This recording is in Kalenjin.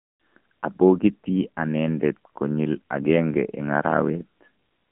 abokiti anendet konyil agenge eng' arawet